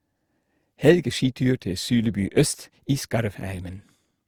Helgeskitur til Sulebu øst i Skarvheimen.